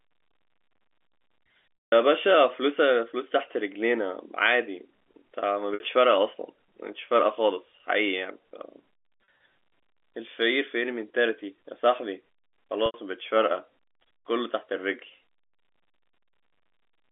يا باشا فلوس فلوس تحت رجلينا عادي انت ما بقتش فارقه اصلا ما بقتش فارقه خالص حقيقي يعني ف- الفقير فقير منتاليتي يا صاحبي خلاص ما بقتش فارقه كله تحت الرجل